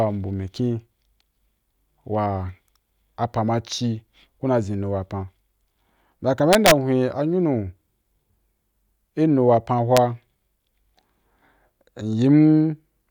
mbu mikyin wa apa ma ci kuna zin nu wapan, bya kaman yan da mnwe a nyuru i nu wapan hu’a in yim,